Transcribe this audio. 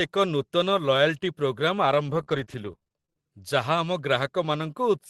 ଏକ ନୂତନ loyalty programme ଆରମ୍ଭ କରିଥିଲୁ, ଯାହା ଆମ ଗ୍ରାହକମାନଙ୍କୁ